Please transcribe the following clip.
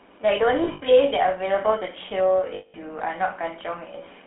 like the only place that are available to chill you are not kan-chiong is